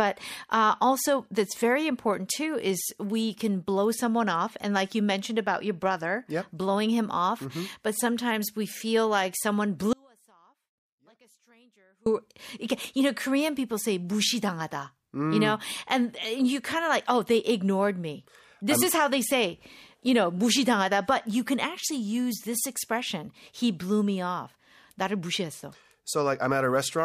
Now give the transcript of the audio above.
but uh, also that's very important too is we can blow someone off. And like you mentioned about your brother, yep. blowing him off. Mm-hmm. But sometimes we feel like someone blew who, you know, Korean people say 무시당하다, mm. you know, and, and you kind of like, oh, they ignored me. This I'm, is how they say you know, 무시당하다. But you can actually use this expression. He blew me off. 나를 무시했어. So like I'm at a restaurant,